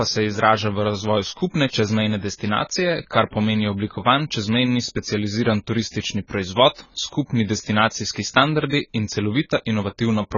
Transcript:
pa se izraža v razvoju skupne čezmejne destinacije, kar pomeni oblikovan čezmejni specializiran turistični proizvod, skupni destinacijski standardi in celovita inovativna